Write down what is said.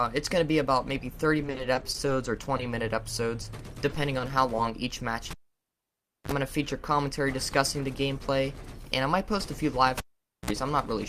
uh, it's going to be about maybe 30 minute episodes or 20 minute episodes, depending on how long each match going to feature commentary discussing the gameplay, and I might post a few live I'm not really